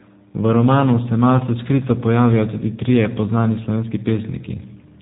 V romanu se malce skrito pojavijo tudi trije poznani slovenski pesniki.